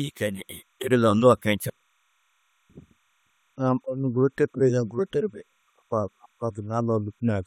kenjini. Tiri zondu-ã kenjunú. guru têrbie yida, guru têrbie yidanú. gunna Alla ôlukunno